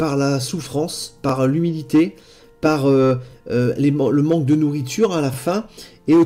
par la souffrance, par l'humilité, par euh, le manque de nourriture à la fin, et